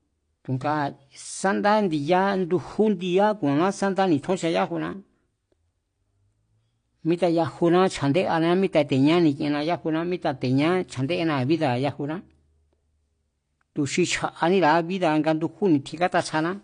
tu̱nga sá dáí ndi̱ya, ndú ndi̱yá ku̱a̱nna sá ndá ni̱tjóchaa yajuná, míta yajuná chja̱ndé'aniñá, míta te̱ ña ni̱kienia yájuná, míta te̱ ña chja̱ndé'anira̱a bída̱ yajuná. Tu̱ xi chja̱'aníra̱a bída̱ nga ndujú ni̱tjin kátatsjaná,